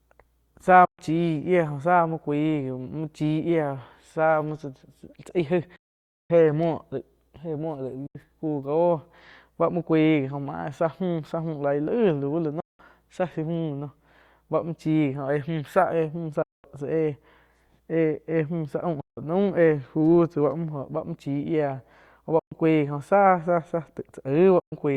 Záh chíh yiá, záh muoh cuaí, muh chii yia, záh muo cha aí gaí éh muo, éh muo laig fu gó báh muo cuaig gi oh maah záh müh, zá mü lai laig lau la noh záh shiu müh la noh báh muoh chi ji oh éh müh zá eh müh tzá éh-éh mü záh aum jóho naum éh fu cha ba muo chí yiá, joh bá muoh cuaih gi, záh. záh taig cháh aig ba cuaih.